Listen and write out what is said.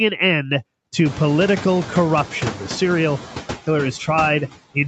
an end to political corruption. The serial killer is tried in